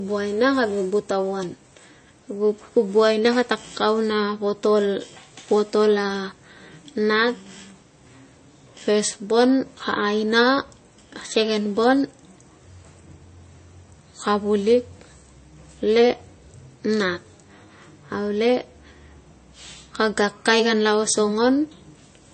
aina, kag bubu tawan. bu- bubu aina kata kau na potol potol na nat fes bon aina secon bon kavulikle nat, aule kag kakai kanla osongon,